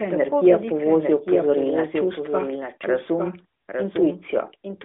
Tako velika energija povozi opozorilna čustva, razum,